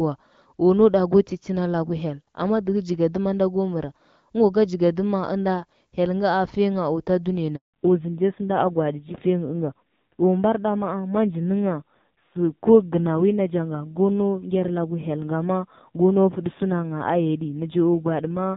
wa o nauɗa ko tetina lakel hyel amma dɚ hɚ jigadɚma nda ko mɚra ɚngwa ka jigodɚma ɚna hyelnga a fuyangha o ta duniya na o zɚndɚcho sɚnda gwaaɗi chi fiyanghɚ ɚnga o mbarɗa maa manji nɚngha sɚ ko gɚno wi nachanga ko nau ngyar laku hyel ngama ko nale fɚɗɚ sunangha a yeɗi, nacho gwaɗi maa